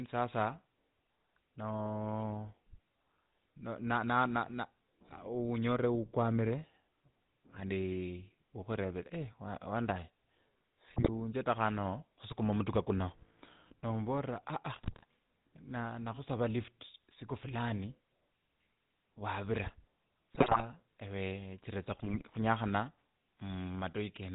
sasa no no na na na na. unyolire ukwamire khandi khurevire eii wa wandaye siunjetakho ano khusukuma omutuka kuno no omurorera aa na nakhusava lift siku fulani wavira sa ewe tsiririva tsa khu khunyakhana mm mumutoyi